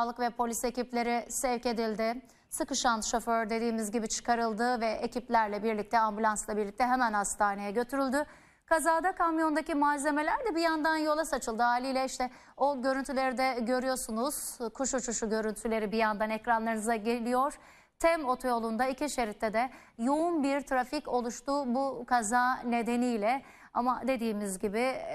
sağlık ve polis ekipleri sevk edildi. Sıkışan şoför dediğimiz gibi çıkarıldı ve ekiplerle birlikte ambulansla birlikte hemen hastaneye götürüldü. Kazada kamyondaki malzemeler de bir yandan yola saçıldı. Haliyle işte o görüntüleri de görüyorsunuz. Kuş uçuşu görüntüleri bir yandan ekranlarınıza geliyor. Tem otoyolunda iki şeritte de yoğun bir trafik oluştu bu kaza nedeniyle. Ama dediğimiz gibi e,